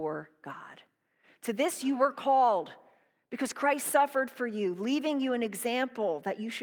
before God. To this you were called because Christ suffered for you, leaving you an example that you should